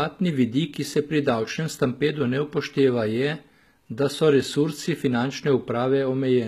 Dodatni vidik, ki se pri davčnem stampedu ne upošteva, je, da so resursi finančne uprave omejeni.